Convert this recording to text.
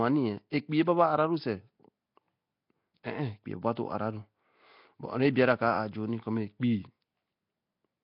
ma ye n̄ni epeii ebaba ara ru sel, ēe ēe epeii re baba toō araru mo nu re ebei raka aju wen nni ku ma epeii